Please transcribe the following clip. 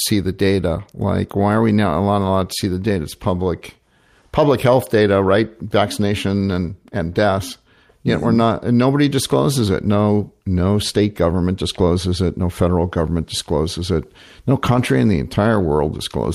see the data. Like, why are we not allowed, allowed to see the data? It's public public health data, right? Vaccination and, and deaths. Yet we're not, nobody discloses it. No, no state government discloses it. No federal government discloses it. No country in the entire world discloses